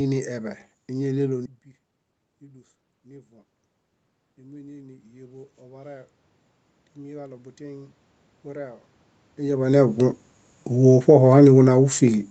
eḃe, íñaɭelo níbii nídus nivũ; nimuinini ɦieḃo oḃarae timiġalo butieñ ḃuree eñaḃanevũ ɦuoho ṗoho haniġuna ġúfiiġi